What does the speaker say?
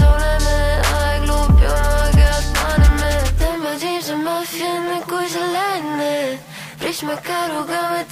mõistmega rugame